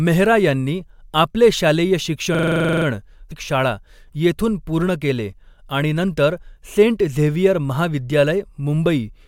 मेहरा यांनी आपले शालेय शिक्षण शाळा येथून पूर्ण केले आणि नंतर सेंट झेवियर महाविद्यालय, मुंबई